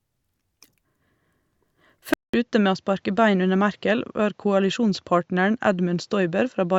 Først ute med å sparke bein under Merkel var koalisjonspartneren Edmund Stoiber fra